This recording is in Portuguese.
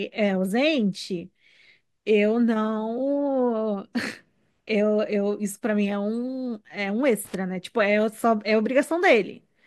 é ausente, eu não. Eu, eu, isso para mim é um, é um extra, né? Tipo, é só, é obrigação dele.